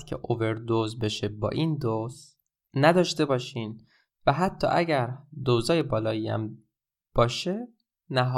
که اووردوز بشه با این دوز نداشته باشین و حتی اگر دوزای بالایی هم باشه